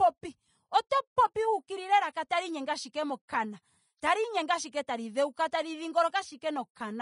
popi. oto popi elaka lyuukilila ashike tali inyenge ashike mokana. tali inyenge ashike tali dheuka. tali dhingoloka ashike nokana.